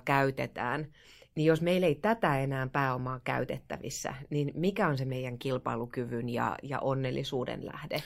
käytetään, niin jos meillä ei tätä enää pääomaa käytettävissä, niin mikä on se meidän kilpailukyvyn ja, ja onnellisuuden lähde?